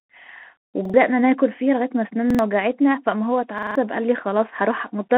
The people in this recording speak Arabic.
وبدأنا ناكل فيها لغاية ما أسناننا وجعتنا فما هو اتعصب قال لي خلاص هروح مضطرة